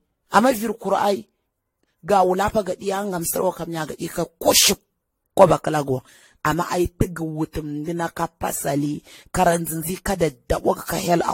vir kura ai nga wula apa gadiya gat msira wa kamnya gaɗi ka ko shin kwa bawa a kil ngi wa, arime ai ti ngi wuti mdina ka pasali tsi tsi ka da da bwa ka hyel